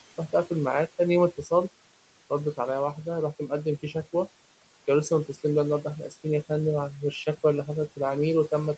رحت قافل معاه تاني يوم اتصلت ردت عليا واحدة رحت مقدم فيه شكوى كانوا لسه متصلين بيا النهارده احنا اسفين يا فندم عن الشكوى اللي حصلت في العميل وتم